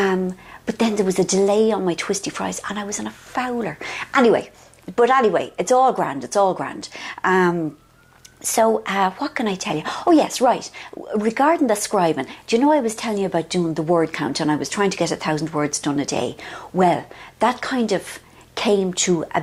Um, but then there was a delay on my twisty fries and I was in a fowler. Anyway, but anyway, it's all grand, it's all grand. Um, so, uh, what can I tell you? Oh, yes, right. Regarding the scribing, do you know I was telling you about doing the word count and I was trying to get a thousand words done a day? Well, that kind of came to a